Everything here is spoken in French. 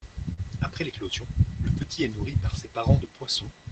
Après l’éclosion, le petit est nourri par ses parents de poissons,